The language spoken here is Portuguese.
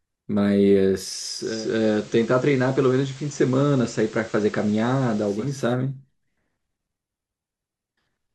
Mas eh, tentar treinar pelo menos de fim de semana, sair para fazer caminhada, algo assim, sabe?